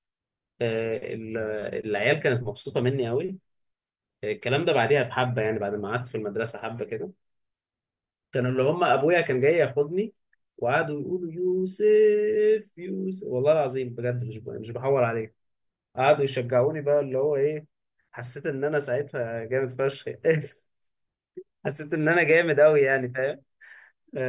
آه، ال- العيال كانت مبسوطة مني قوي الكلام ده بعديها بحبة يعني بعد ما قعدت في المدرسة حبة كده كانوا اللي هم ابويا كان جاي ياخدني وقعدوا يقولوا يوسف يوسف والله العظيم بجد مش مش بحور عليك قعدوا يشجعوني بقى اللي هو ايه حسيت ان انا ساعتها جامد فشخ حسيت ان انا جامد قوي يعني فاهم